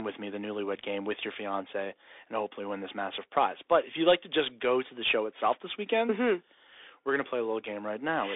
with me the newlywed game with your fiance and hopefully win this massive prize but if you'd like to just go to the show itself this weekend mm-hmm. we're going to play a little game right now with